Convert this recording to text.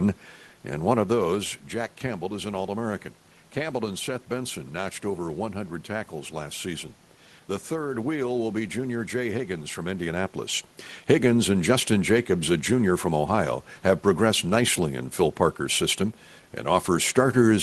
And one of those, Jack Campbell, is an All American. Campbell and Seth Benson notched over 100 tackles last season. The third wheel will be junior Jay Higgins from Indianapolis. Higgins and Jestin Jacobs, a junior from Ohio, have progressed nicely in Phil Parker's system and offer starters